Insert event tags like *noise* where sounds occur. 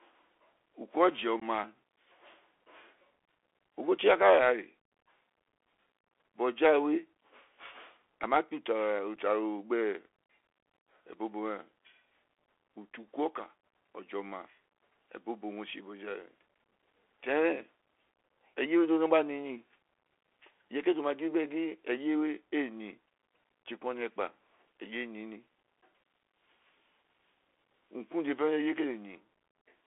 uko ọje ọma *noise* uta uko ọkam oọjọma ebọ bo owun o tse bọja we tori érèn ẹyewe nọ gba niní *noise* ireye ki ireye tí o ma gin o o érè gin eyewe éè ní tí éè kun owun ọnẹ kpá ẹye niní urun kurun dede fénèfénè owun eiyewe kèlè ní